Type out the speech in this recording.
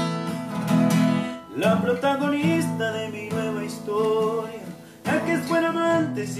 La protagonista de mi nueva historia, la que es buena amante si